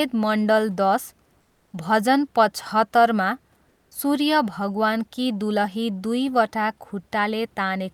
मण्डल दस, भजन पचहत्तरमा, सूर्य भगवानकी दुलही दुईवटा खुट्टाले तानेको